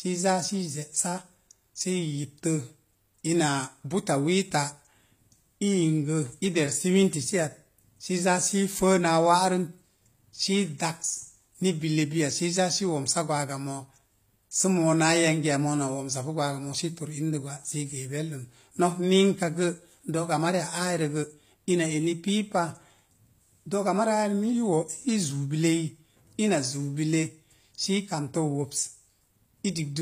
sə i zaa sə i zé'sa sə i yiptə, ina buta wiita i, yingət i der siminti sii at, i záá sə i fáá náá wa'rət, sə i daks ni bile bi at sə a záá sə i womsa gwaaga mook. Sə moo náá yangiya mooi mona wo̱msa pu gwaaga mook. Sə i tor ində gwa sə i géé belɗəm. Nok ninka gə doga mariya áái rə ga. Ina eni piipa, do'ga mariya áára i wo'i zuu billeyi ina zuu bile sə i kamte wops. I digdə